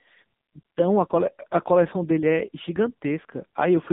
Então, a, cole- a coleção dele é gigantesca. Aí eu fui